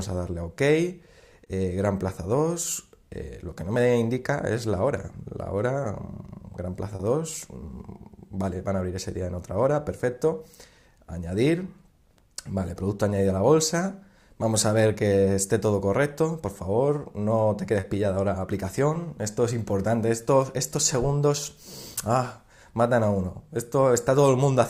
a darle OK. Eh, Gran Plaza 2. Eh, lo que no me indica es la hora. La hora, mm, Gran Plaza 2, mm, vale, van a abrir ese día en otra hora, perfecto. Añadir, vale, producto añadido a la bolsa. Vamos a ver que esté todo correcto, por favor, no te quedes pillada ahora aplicación. Esto es importante, estos, estos segundos ah, matan a uno. Esto está todo el mundo